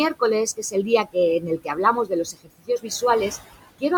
miércoles, que es el día que, en el que hablamos de los ejercicios visuales, quiero